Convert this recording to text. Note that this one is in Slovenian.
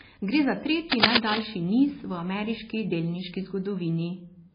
Gre za tretji najdaljši niz v ameriški delniški zgodovini.